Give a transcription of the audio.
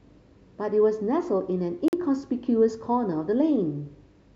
but it was nestled in an inconspicuous corner of the lane